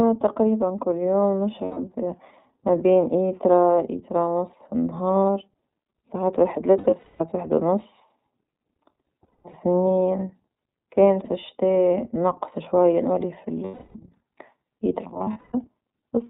تقريبا كل يوم نشرب ما بين ايترا واترا ونص في النهار ساعت واحد لتر سعات واحد ونص سعات اثنين كان في شتاء نقص شوية ليتها وحدة في